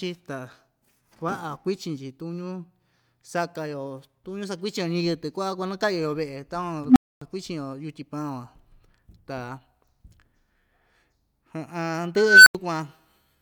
ta vaꞌa kuichin‑chi tukuñu saka yo tukuñu sakuichin‑yo ñiyɨtɨ kuaꞌa kuanakaꞌyiyo veꞌe takuan sakuichin‑yo yutyi paan van ta ndɨꞌɨ nyukuan